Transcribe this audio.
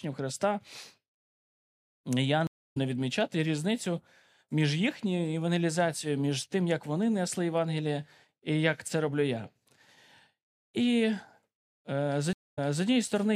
Христа, я не не відмічати різницю між їхньою евангелізацією, між тим, як вони несли Євангеліє, і як це роблю я. І е, з однієї сторони,